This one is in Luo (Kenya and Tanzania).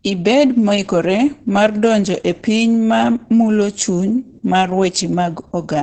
Ibed moikore mar donjo e piny ma mulo chuny mar weche mag oganda!